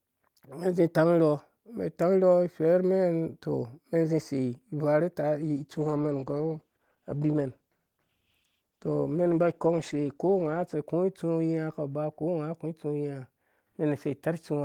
umɛn iba itan irhɔɔ ifɛrmɛn tɔ umɛn izi ivarhi itsuwamɛn nggu abimen tɔ umɛn iba ikɔng isei ko ungaa sei aku itsuwa iyinga akaba ko ungaa sei aku itsuwa iyinga umɛn isei itar itsuwa